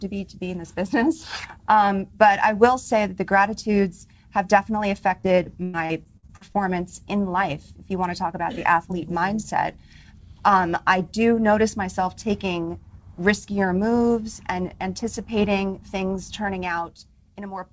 to be to be in this business. Um, but I will say that the gratitudes have definitely affected my performance in life. If you want to talk about the athlete mindset, um, I do notice myself taking riskier moves and anticipating things turning out in a more